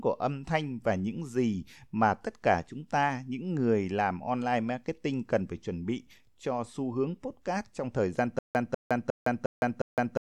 của âm thanh và những gì mà tất cả chúng ta những người làm online marketing cần phải chuẩn bị cho xu hướng podcast trong thời gian tới.